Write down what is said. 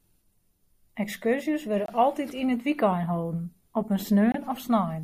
Ekskurzjes wurde altyd yn it wykein holden, op in sneon of snein.